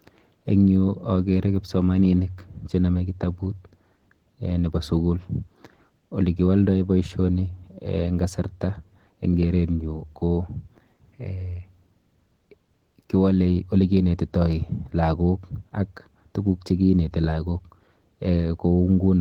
Eng yu akere kipsomaninik chenome kitabut um nepo sukul. Olekiwoldoi boisioni um eng kasarta eng kerenyu ko um kiwole olekinetitoi lagok ak tuguk chekineti lagok um kou nguno